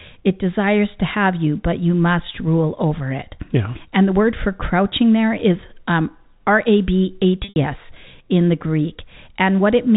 It desires to have you, but you must rule over it. Yeah. And the word for crouching there is um, R A B A T S in the Greek. And what it